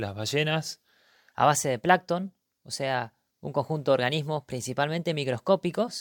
las ballenas a base de plancton, o sea, un conjunto de organismos principalmente microscópicos,